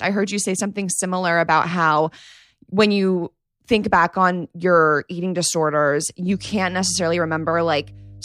I heard you say something similar about how when you think back on your eating disorders, you can't necessarily remember like